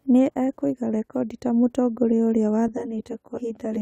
Nĩ-ekũiga rekodi ta Mũtongoria uria wathanĩte kwa ihinda